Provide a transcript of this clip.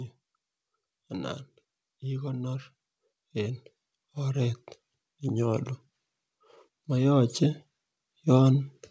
anan ikonor en oret nenyolu koyoche yon